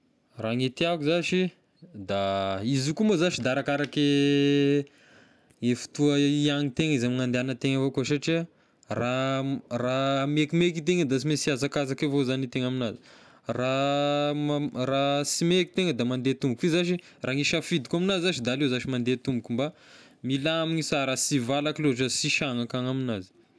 Raha gne tiako zashy da izy io koa moa zashy da arakaraky e fotoa hian-tegna izy ame handehanan-tegna avao koa satria raha raha mekimeky e tegna da sy mainsy hihazakazaka avao zagny e tegna aminazy, raha ma- raha sy meka tegna da mandeha tomboky, fa io zashy raha ny safidiko aminazy zashy da aleo zashy mandeha tomboky mba milamigny sara, sy valaky loatra, sy sy sagnaka aho ny aminazy.